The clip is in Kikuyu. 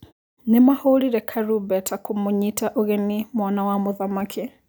Nĩmahũrire karumbeta kũmũnyita ũgeni mwana wa mũthamaki.